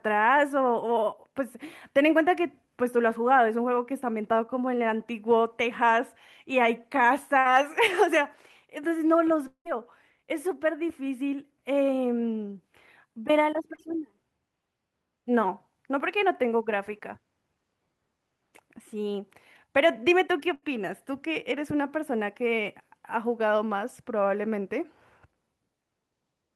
atrás o, o, pues ten en cuenta que pues tú lo has jugado, es un juego que está ambientado como en el antiguo Texas y hay casas, o sea, entonces no los veo. Es súper difícil em, ver a las personas. No, no porque no tengo gráfica. Sí, pero dime tú qué opinas, tú que eres una persona que ha jugado más probablemente.